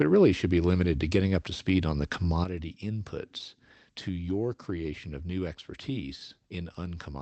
but it really should be limited to getting up to speed on the commodity inputs to your creation of new expertise in uncommoditized